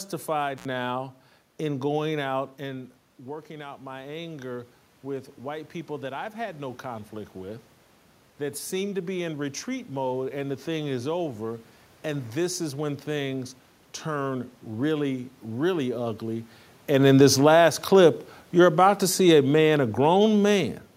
justified now in going out and working out my anger with white people that I've had no conflict with that seem to be in retreat mode and the thing is over. And this is when things turn really, really ugly. And in this last clip, you're about to see a man, a grown man,